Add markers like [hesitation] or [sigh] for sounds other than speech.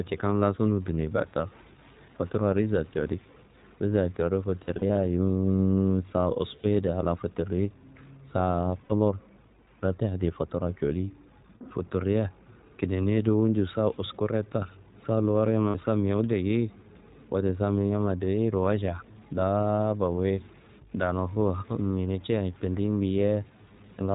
cikan lasunu duni gata, foturra rissa jowodi, rissa jowodu fotorreia [hesitation] sa wusku yediya a la fotorrei, sa tullur reta yedi fotorra cowodi. Fotorreia kidanei dowo njo sa wusku reta, sa luwar yamma sa mewu dayei. Wote sa mewu yamma dayeiro walcia daaba wuyi dano ko nginekia tendiyi ngiyia,